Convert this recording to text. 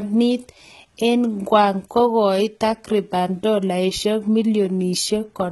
en kwang kokoit tarkiban dolaishek millionishek